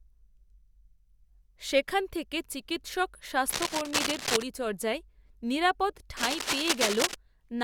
সেখান থেকে চিকিত্সক স্বাস্থ্যকর্মীদের পরিচর্যায়, নিরাপদ ঠাঁই পেয়ে গেল,